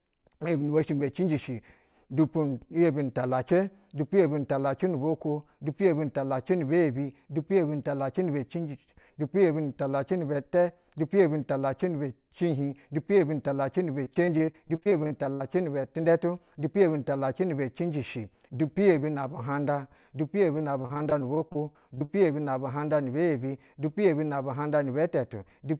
nebi ni imjishi, dupu iyebi mi talacɛ, dupu yebi nu talacɛ nu bwakwo, dupu yebi nu talacɛ nibɛ yebi, dupu yebi nibɛ cinjishi, dupu yebi nu talacɛ ni bɛtɛ, dupu yebi nu talacɛ ni bɛ cihiɧ, dupu yebi nu talacɛ ni bɛ tundɛtu, dupu yebi nu talacɛ ni bɛ cinjishi, dupu yebi na buhada, dupu yebi na buhanƌa nu bwakwo, dupu yebi na buhanƌa nibɛ yebi, dupu yebi na buhanƌa ni bɛ tɛtu dupu